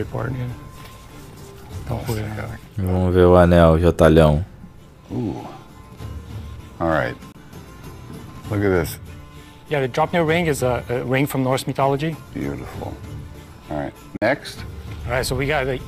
part. Yeah. Vamos ver o anel, Jotalhão. Ooh. All right. Look at this. Yeah, the Dropnir ring is a, a, ring from Norse mythology. Beautiful. All right. Next. All right, so we got the